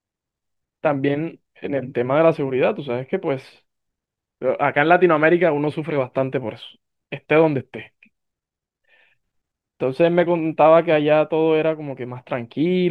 También en el tema de la seguridad, tú sabes que pues Pero Acá en Latinoamérica uno sufre bastante por eso, esté donde esté. Entonces me contaba que allá todo era como que más tranquilo,